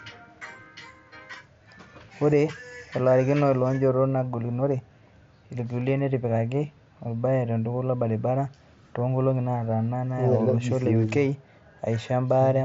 Or eolarikoni le njoto nagilunore ilkulia netipikaki olbay tolbuket lolbaribara toonkolongi naatana neyay olosho le UK aisho e baare